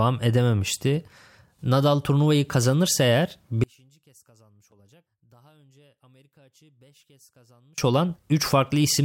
devam edememişti. Nadal turnuvayı kazanırsa eğer 5. kez kazanmış olacak. Daha önce Amerika açığı 5 kez kazanmış olan 3 farklı isim